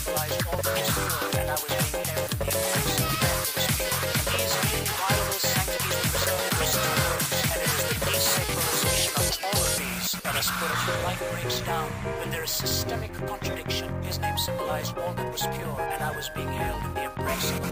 breaks down when there is systemic contradiction. His name symbolized all that was pure, and I was being held in the embrace of